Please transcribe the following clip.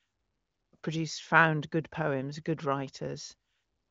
produced, found good poems, good writers